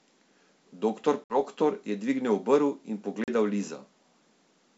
Doktor Proktor je dvignil obrv in pogledal Lizo.